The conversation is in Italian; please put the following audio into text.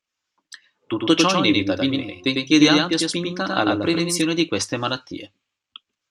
Tutto ciò inevitabilmente diede ampia spinta alla prevenzione di queste malattie.